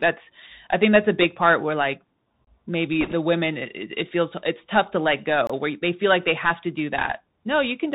that's i think that's a big part where like maybe the women it, it feels it's tough to let go where they feel like they have to do that no you can